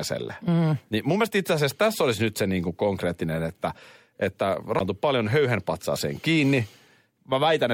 nykäselle, mm. niin mun mielestä itse asiassa tässä olisi nyt se niinku konkreettinen, että, että raha pantu paljon höyhenpatsaaseen kiinni. Mä väitän,